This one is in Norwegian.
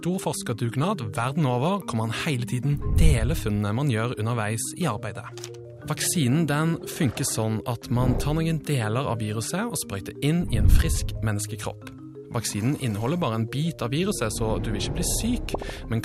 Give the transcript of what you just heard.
forskerdugnad verden over hvor man hele tiden deler funnene man gjør underveis i arbeidet. Vaksinen den funker sånn at man tar noen deler av viruset og sprøyter inn i en frisk menneskekropp. Vaksinen inneholder bare en bit av viruset, så du vil ikke bli syk, men